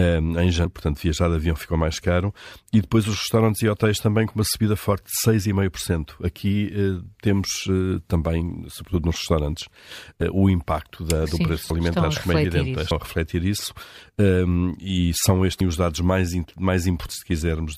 Ehm, em janeiro, portanto viajar de avião ficou mais caro, e depois os restaurantes e hotéis também com uma subida forte de 6,5%. Aqui uh, temos uh, também, sobretudo nos restaurantes, uh, o impacto da, do Sim, preço dos alimentares, como é evidente, isso. estão a refletir isso, um, ehm, e são estes os dados mais, mais importantes, se quisermos,